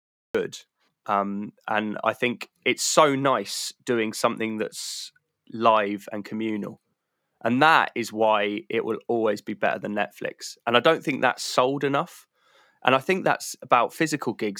good. Um, and I think it's so nice doing something that's live and communal. And that is why it will always be better than Netflix. And I don't think that's sold enough. And I think that's about physical gigs